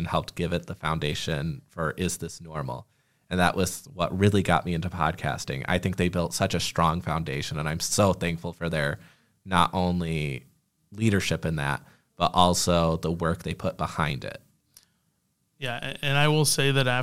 helped give it the foundation for Is This Normal? And that was what really got me into podcasting. I think they built such a strong foundation, and I'm so thankful for their not only leadership in that, but also the work they put behind it. Yeah, and I will say that